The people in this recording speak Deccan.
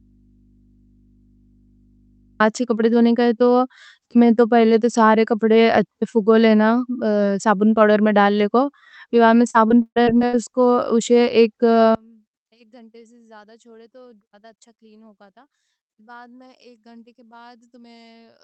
ہاتھ سے۔ کپڑے دھونے کریں تو تمہیں پہلے سارے کپڑے اچھے بھگو لینا۔ سابن پاوڈر میں ڈال لے کو سابن پاوڈر۔ اسے ایک گھنٹے سے زیادہ چھوڑے تو بہت اچھا کلین ہوگا۔ تھا ایک گھنٹے کے بعد تمہیں